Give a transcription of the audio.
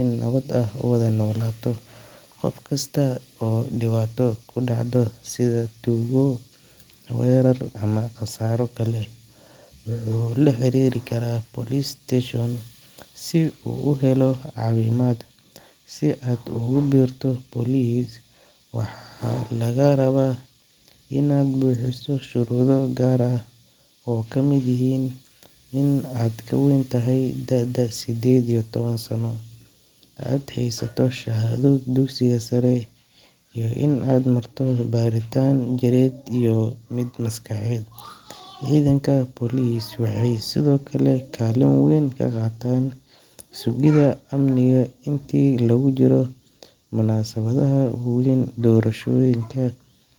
nabad ah u wada noolaato. Qof kasta oo dhibaato ku dhacdo sida tuugo, weerar ama khasaaro kale, wuxuu la xiriiri karaa police station si uu u helo caawimaad. Si aad ugu biirto police, waxaa lagaa rabaa inaad buuxiso shuruudo gaar ah oo ay kamid yihiin in aad ka weyntahay da’da siddeed iyo toban sano, aad haysato shahaado dugsiga sare, iyo in aad marto baaritaan jireed iyo mid maskaxeed. Ciidanka police waxay sidoo kale kaalin weyn ka qaataan sugidda amniga intii lagu jiro munaasabadaha waaweyn, doorashooyinka,